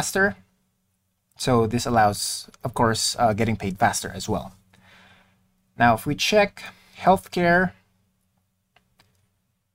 faster. So this allows, of course, uh, getting paid faster as well. Now, if we check healthcare,